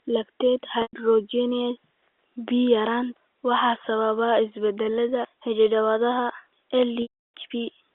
Lactate dehydrogenase B yaraanta waxaa sababa isbeddellada hidda-wadaha LDHB.